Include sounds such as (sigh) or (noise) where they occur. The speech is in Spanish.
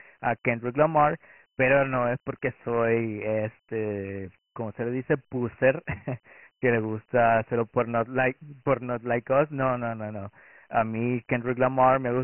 a Kendrick Lamar, pero no es porque soy, este, como se le dice, puser, (laughs) que le gusta hacerlo por Not Like, por Not Like Us. No, no, no, no. A mí Kendrick Lamar me ha